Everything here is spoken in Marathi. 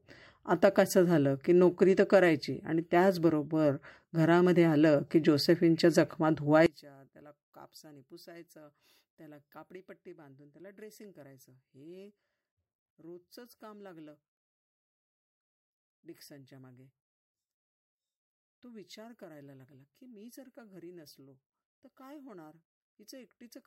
आता कसं झालं की नोकरी तर करायची आणि त्याचबरोबर घरामध्ये आलं की जोसेफिनच्या जखमा धुवायच्या त्याला कापसाने पुसायचं त्याला कापडी पट्टी बांधून त्याला ड्रेसिंग करायचं हे रोजचंच काम लागलं डिक्सनच्या मागे तो विचार करायला लागला की मी जर का घरी नसलो तर काय होणार हिचं एकटीचं